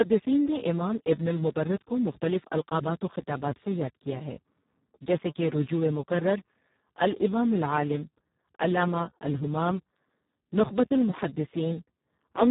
محدثین نے امام ابن المبرد کو مختلف القابات و خطابات سے یاد کیا ہے جیسے کہ رجوع مکرر الامام العالم، علامہ الہمام، نخبۃ المحدثین،